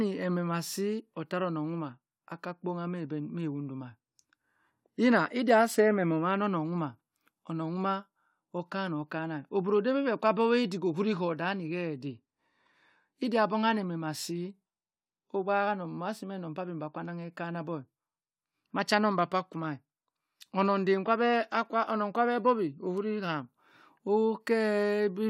emmem asi ottaronong dumah aka kpongha meh mawudumah yina iddah seh emmem omana onong khama onongh khama okanoh okana obrodey bi beh kah boweh oddik okhuri hu ani hey edey iddia gbong ani emmem asi oghanong asi anong sabeh ahmembua ghanghe ekana woh eh macha onong bah ku mah onong dham kabe akwa, onong abeh gbowi ohuri ham owokeh bihi